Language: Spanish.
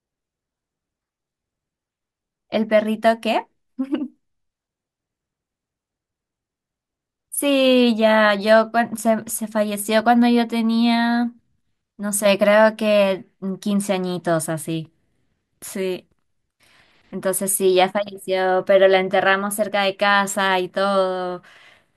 ¿El perrito qué? Sí, ya, yo cuan- se, se falleció cuando yo tenía, no sé, creo que 15 añitos así. Sí, entonces sí, ya falleció, pero la enterramos cerca de casa y todo.